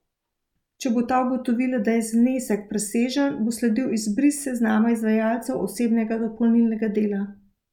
Če bo ta ugotovila, da je znesek presežen, bo sledil izbris s seznama izvajalcev osebnega dopolnilnega dela.